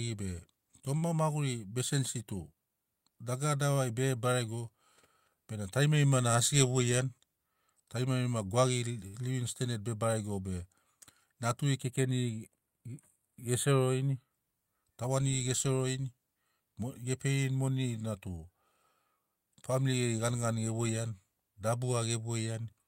be toma maguri be sensi tu dagara davari bege barego benamo tarimarima na asi ge voiani tarimarima gwagigi livin stended be barego be nature kekeniri ge ge ge selorini tauganiri ge selorini mo ge peirini moniri na tu family gari ganigani ge voiani dabuga ge voiani